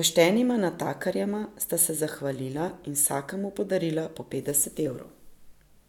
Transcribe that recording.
Poštenima natakarjema sta se zahvalila in vsakemu podarila po petdeset evrov.